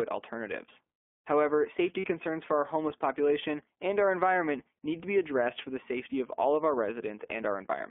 alternatives. However, safety concerns for our homeless population and our environment need to be addressed for the safety of all of our residents and our environment.